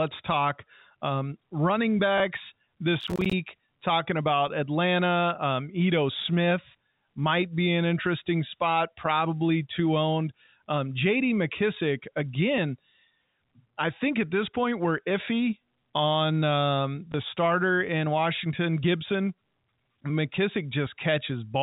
Let's talk um, running backs this week, talking about Atlanta. Um, Ito Smith might be an interesting spot, probably two owned. Um, JD McKissic, again, I think at this point we're iffy on um, the starter in Washington, Gibson. McKissic just catches